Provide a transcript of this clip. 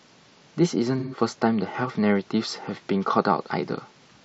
this isn't first time the health narratives have been called out either